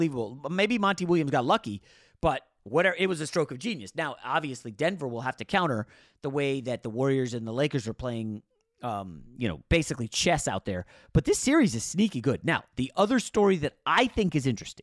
unbelievable. Maybe Monty Williams got lucky, but whatever it was a stroke of genius. Now, obviously Denver will have to counter the way that the Warriors and the Lakers are playing um, you know, basically chess out there. But this series is sneaky good. Now, the other story that I think is interesting